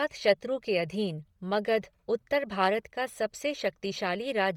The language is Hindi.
अजातशत्रु के अधीन मगध उत्तर भारत का सबसे शक्तिशाली